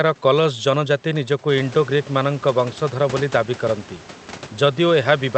କଲଶ ଜନଜାତି ନିଜକୁ ଇଣ୍ଡୋ-ଗ୍ରୀକ୍‌ମାନଙ୍କ ବଂଶଧର ବୋଲି ଦାବି କରନ୍ତି, ଯଦିଓ ଏହା